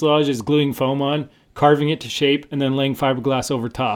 fuselage is gluing foam on, carving it to shape, and then laying fiberglass over top.